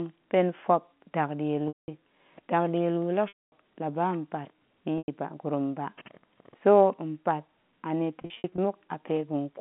pen fop dakɗie lu yi, dakɗie lu la la ba mpat ya̱ a gurum ba, so mpat anita̱ shit muk a pe ga̱ƙum,